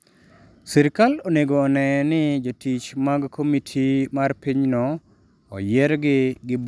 Sirkal onego one ni jotich mag komiti mar pinyno oyiergi gi